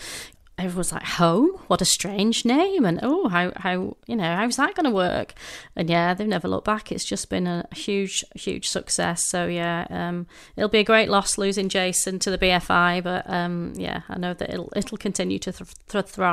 everyone's like, home? What a strange name. And oh, how, how you know, how's that going to work? And yeah, they've never looked back. It's just been a huge, huge success. So yeah, um, it'll be a great loss losing Jason to the BFI. But um, yeah, I know that it'll, it'll continue to th- th- thrive,